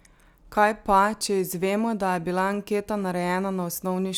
Kaj pa, če izvemo, da je bila anketa narejena na osnovni